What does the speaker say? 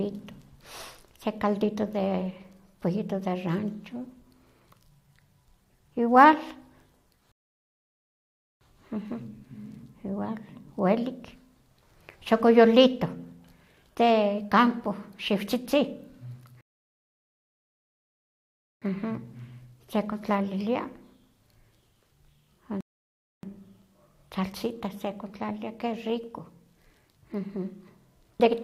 webito, se caldito de pollito de rancho igual igual welik, xokoyolitoh, de campo, xiwtzitzih, sekontlalilia, wan salsita sekontlalilia qué rico, de